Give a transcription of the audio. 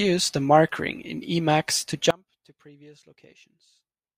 use the mark ring in Emacs to jump